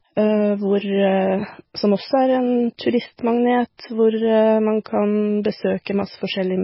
hvor Som også er en turistmagnet, hvor man kan besøke masse forskjellige